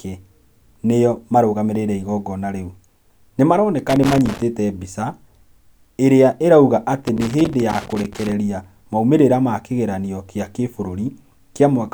nĩo marũgamĩrĩire igongona rĩũ. Nĩmaroneka nĩmanyitĩte mbica, ĩrĩa ĩraũga atĩ nĩ hĩndĩ ya kũrekereria maũmĩrĩra ma kĩgeranio kĩa kĩbũrũri, kĩa mwaka